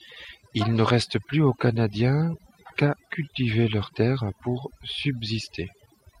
Il ne reste plus aux Canadiens qu'à cultiver leurs terres pour subsister.